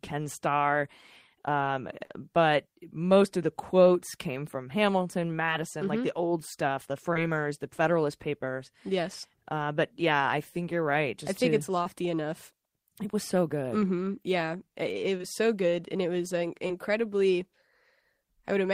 Ken Starr um, but most of the quotes came from Hamilton, Madison, mm-hmm. like the old stuff, the framers, the Federalist Papers. Yes. Uh, but yeah, I think you're right. Just I think to... it's lofty enough. It was so good. Mm-hmm. Yeah, it, it was so good, and it was incredibly I would